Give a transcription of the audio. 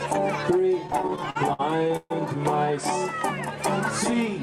Three blind mice. See